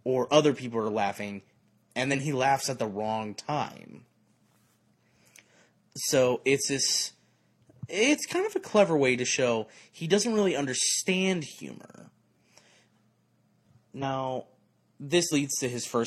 or other people are laughing and then he laughs at the wrong time. So it's this it's kind of a clever way to show he doesn't really understand humor. Now, this leads to his first